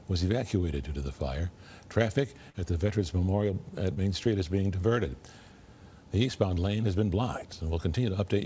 was evacuated due to the fire. Traffic at the Veterans Memorial at Main Street is being diverted. The eastbound lane has been blocked, and we'll continue to update